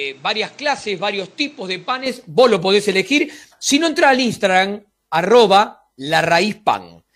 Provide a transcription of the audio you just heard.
varias clases, varios tipos de panes. Vos lo podés elegir. Si no, entra al Instagram, arroba La Raíz Pan.